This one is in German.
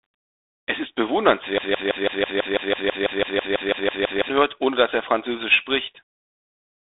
Es ist bewundernswert, anhört, ohne dass er französisch spricht.